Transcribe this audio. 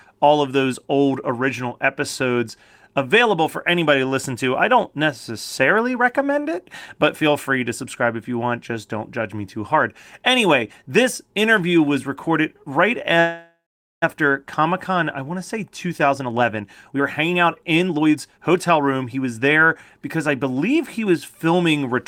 all of those old original episodes available for anybody to listen to. I don't necessarily recommend it, but feel free to subscribe if you want. Just don't judge me too hard. Anyway, this interview was recorded right after Comic Con, I want to say 2011. We were hanging out in Lloyd's hotel room. He was there because I believe he was filming